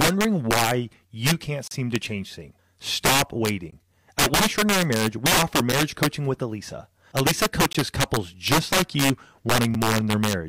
wondering why you can't seem to change things. Stop waiting. At One Extraordinary Marriage, we offer marriage coaching with Alisa. Alisa coaches couples just like you wanting more in their marriage.